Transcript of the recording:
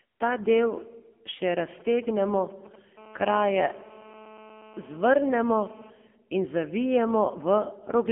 Ta del še raztegnemo, kraje zvrnemo in zavijemo v